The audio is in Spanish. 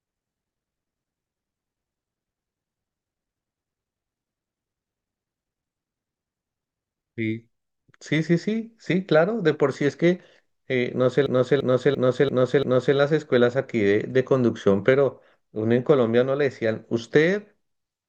Sí, sí, sí, sí, sí, claro. De por sí es que, eh, no sé en las escuelas aquí de, de conducción, pero uno en Colombia no le decían, usted